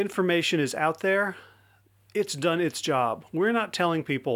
information is out there, it's done its job. We're not telling people